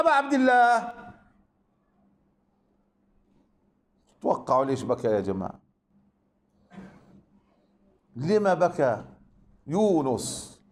أبا عبد الله توقعوا ليش بكى يا جماعة لما بكى يونس